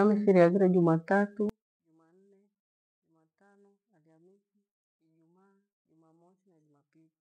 mfiri haghire Jumatatu, Jumanne, Jumatano, Alihamisi, Ijumaa, Jumamosi na Jumapili.